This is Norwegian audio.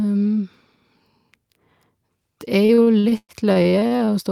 Det er jo litt løje å stå